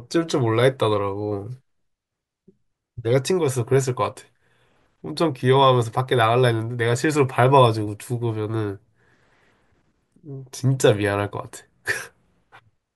어쩔 줄 몰라 했다더라고. 내가 친구였어 그랬을 것 같아. 엄청 귀여워하면서 밖에 나갈라 했는데 내가 실수로 밟아가지고 죽으면은 진짜 미안할 것 같아.